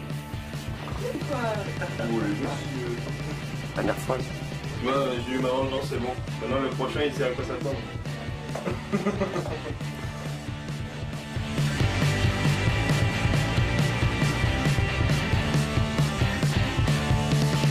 La dernière fois. Moi j'ai eu ma vengeance, c'est bon. Maintenant le prochain il sait à quoi s'attendre.